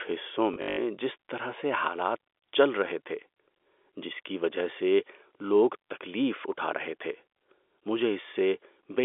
حصوں میں جس طرح سے حالات چل رہے تھے جس کی وجہ سے لوگ تکلیف اٹھا رہے تھے مجھے اس سے بے